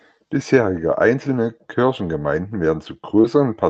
Bisherige einzelne Kirchengemeinden werden zu größeren